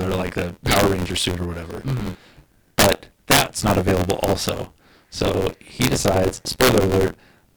like the Power yeah. Ranger suit or whatever. Mm-hmm. But that's not available also. So he decides, spoiler alert,